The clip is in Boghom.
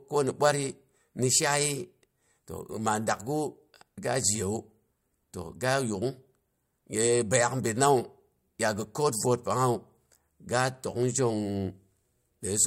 ko ni byatri ni shaaiyi to ma dakgiwu, ga zhiyewu ga yuk'ung bəiyaak binnawu ya gi kəor vwoot pangngawu, ga tək'ung zhong issok